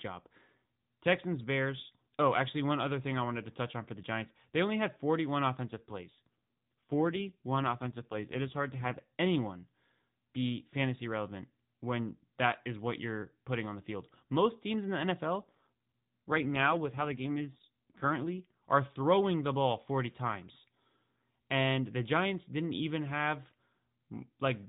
job. Texans, Bears. Oh, actually, one other thing I wanted to touch on for the Giants. They only had 41 offensive plays. 41 offensive plays. It is hard to have anyone be fantasy relevant when that is what you're putting on the field. Most teams in the NFL right now with how the game is currently are throwing the ball 40 times. And the Giants didn't even have like